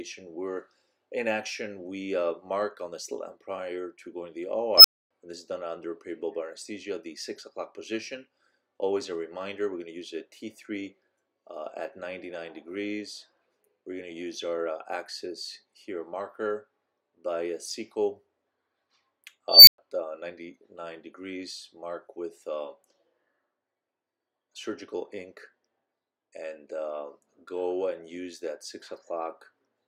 We're in action. We uh, mark on the slant prior to going to the OR, and this is done under peribulbar anesthesia, the 6 o'clock position. Always a reminder, we're going to use a T3 uh, at 99 degrees. We're going to use our uh, axis here marker by a SQL at uh, 99 degrees mark with uh, surgical ink and go and use that 6 o'clock